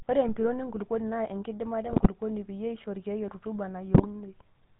Ore empiron enkulukuoni naa enkidimata enkulukuoni peyie eisho irkiek rutuba nayieunoi.